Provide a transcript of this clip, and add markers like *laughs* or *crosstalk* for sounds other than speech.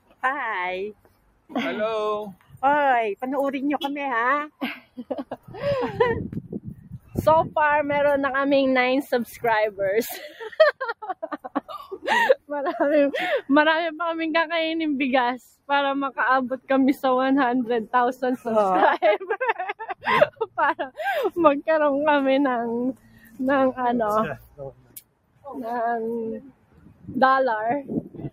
Hi! Hello! Hoy, panoorin nyo kami ha! *laughs* So far, meron na kaming 9 subscribers. *laughs* marami, marami pa kaming kakainin bigas para makaabot kami sa 100,000 ah. subscribers. *laughs* para magkaroon kami ng ng ano ng dollar.